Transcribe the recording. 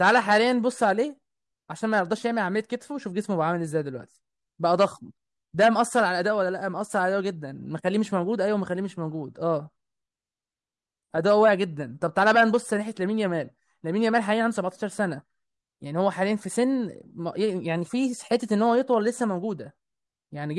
تعالى حاليا بص عليه عشان ما يرضاش يعمل عمليه كتفه وشوف جسمه بقى عامل ازاي دلوقتي بقى ضخم ده مأثر على اداؤه ولا لا مأثر على اداؤه جدا مخليه مش موجود ايوه مخليه مش موجود اه اداؤه واقع جدا طب تعالى بقى نبص ناحيه لامين يامال لامين يامال حاليا عنده 17 سنه يعني هو حاليا في سن ما- يعني في حته ان هو يطول لسه موجوده يعني